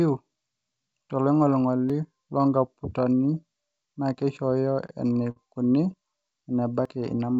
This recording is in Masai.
reviews te loingangi loocomputani naa keishooyo eneikuni enebaki ina